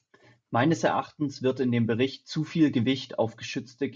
Meines Erachtens wird in dem Bericht zu viel Gewicht auf geschützte